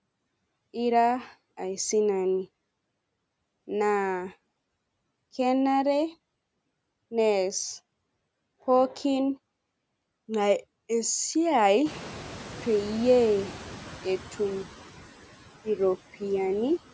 ira aisinani. naa kenare nees pookin ng'ae esiai peyiee etum iropiyiani.